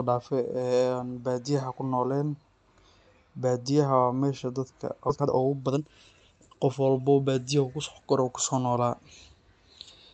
lasodafe ee oo an badiyaha kunolen, badiyaha wa mesha dadka hada ugubathan qof walbo badiya u kusokore u kusonolade.